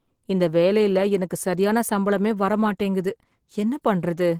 இந்த வேலையில எனக்கு சரியான சம்பளமே வர மாட்டேங்குது என்ன பண்றது?